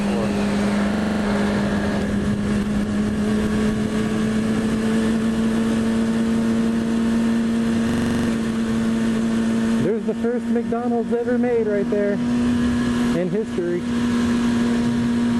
for? the first McDonald's ever made right there in history.